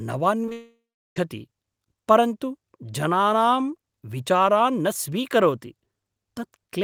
नवान्वेषणं इच्छति, परन्तु जनानाम् विचारान् न स्वीकरोति, तत्